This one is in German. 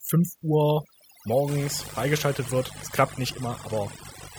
hm, Uhr morgens freigeschaltet wird. Es klappt nicht immer, aber